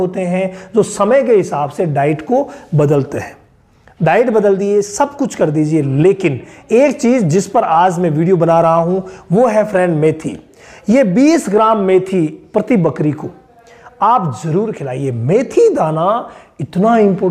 होते हैं जो समय के हिसाब से डाइट को बदलते हैं डाइट बदल दिए सब कुछ कर दीजिए लेकिन एक चीज़ जिस पर आज मैं वीडियो बना रहा हूँ वो है फ्रेंड मेथी ये 20 ग्राम मेथी प्रति बकरी को आप ज़रूर खिलाइए मेथी दाना इतना इंपॉर्टेंट